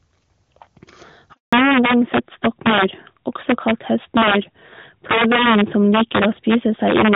noen gang sett stokkmaur, også kalt hestemaur, plageånden som liker å spise seg inn